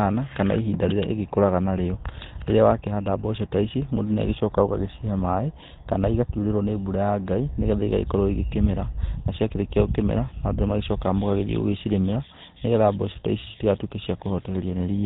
kana ihinda rĩrĩa ĩgĩkuraga narĩo. Rĩrĩa wakĩhanda mboco ta ici, mũndũ nĩagĩcokaga ũgagĩcihe maaĩ, kana igakiurĩrwo nĩ mbura ya Ngai, nĩ getha igagĩkorwo igĩkĩmera. Na ciakĩrĩkia gũkĩmera, andũ nĩmagĩcokaga mũgagĩthiĩ gũgĩcirĩmĩra, nĩ getha mboco ta ici citigatũĩke cia kũhotererio nĩ riia.